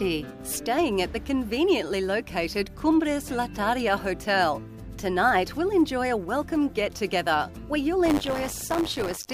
staying at the conveniently located Cumbres Lastarria Hotel, tonight, we'll enjoy a welcome get together where you'll enjoy a sumptuous